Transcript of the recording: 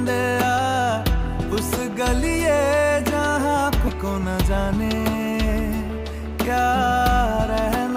आ उस गलिए जहाँ को न जाने क्या